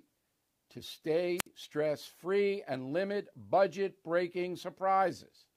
to stay stress free and limit budget breaking surprises.